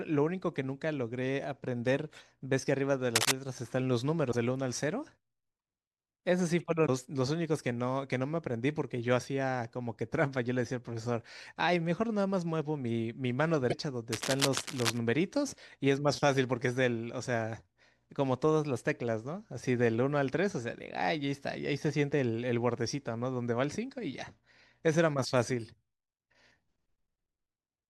Lo único que nunca logré aprender, ves que arriba de las letras están los números del uno al cero Esos sí fueron los, los únicos que no, que no me aprendí porque yo hacía como que trampa. Yo le decía al profesor, ay, mejor nada más muevo mi, mi mano derecha donde están los, los numeritos y es más fácil porque es del, o sea, como todas las teclas, ¿no? Así del uno al tres o sea, de, ay, ahí está, y ahí se siente el, el bordecito, ¿no? Donde va el 5 y ya. Eso era más fácil.